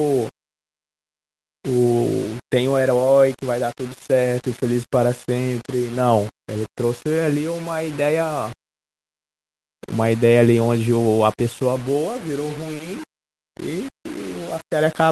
o o tem o herói que vai dar tudo certo e feliz para sempre. Não, ele trouxe ali uma ideia uma ideia ali onde o, a pessoa boa virou ruim e fi- a série acaba